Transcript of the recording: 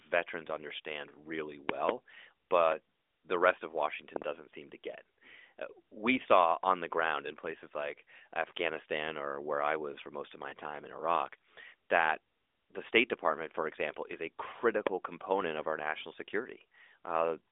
veterans understand really well, but the rest of Washington doesn't seem to get. Uh, we saw on the ground in places like Afghanistan or where I was for most of my time in Iraq that the State Department, for example, is a critical component of our national security. Uh,